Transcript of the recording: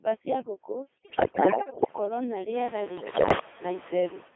cia ngũkũ cibataraga gũkorwo na rĩera rĩega na itheru